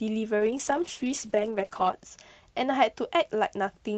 delivering some Swiss Bank records and I had to act like nothing